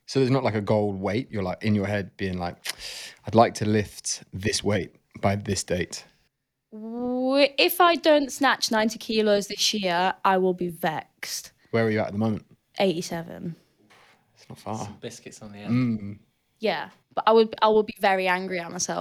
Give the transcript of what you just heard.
So there's not like a goal weight. You're like in your head being like, I'd like to lift this weight by this date. If I don't snatch 90 kilos this year, I will be vexed. Where are you at at the moment? 87 far. Some biscuits on the end. Mm. Yeah, but I would I would be very angry at myself